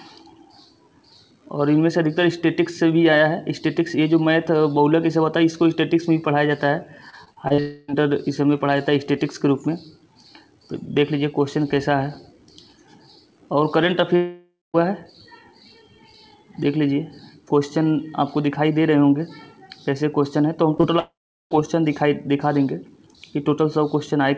और इनमें से अधिकतर स्टेटिक्स से भी आया है स्टेटिक्स ये जो मैथ बहुला के सब आता है इसको स्टेटिक्स में भी पढ़ाया जाता है हाई इंटर इस समय पढ़ाया जाता है स्टेटिक्स के रूप में तो देख लीजिए क्वेश्चन कैसा है और करंट अफेयर्स हुआ है देख लीजिए क्वेश्चन आपको दिखाई दे रहे होंगे कैसे क्वेश्चन है तो हम टोटल क्वेश्चन दिखाई दिखा देंगे कि टोटल सौ क्वेश्चन आए